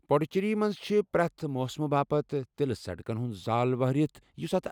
پڈوچیری منٛز چھِ پریتھ موسمہٕ باپت تیلہٕ سڑکن ہُنٛد زال وہرِتھ یُس اتھ